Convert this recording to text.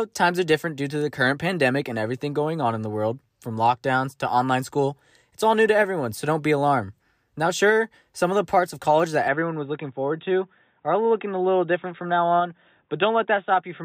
times are different due to the current pandemic and everything going on in the world, from lockdowns to online school, it's all new to everyone, so don't be alarmed. Now, sure, some of the parts of college that everyone was looking forward to are looking a little different from now on, but don't let that stop you from